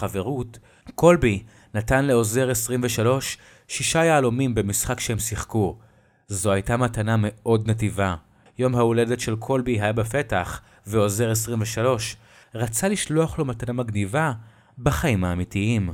חברות, קולבי נתן לעוזר 23 שישה יהלומים במשחק שהם שיחקו. זו הייתה מתנה מאוד נתיבה. יום ההולדת של קולבי היה בפתח, ועוזר 23 רצה לשלוח לו מתנה מגניבה בחיים האמיתיים.